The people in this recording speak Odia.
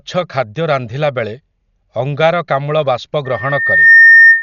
ଗଛ ଖାଦ୍ୟ ରାନ୍ଧିଲାବେଳେ, ଅଙ୍ଗାରକାମ୍ଳ ବାଷ୍ପ ଗ୍ରହଣ କରେ,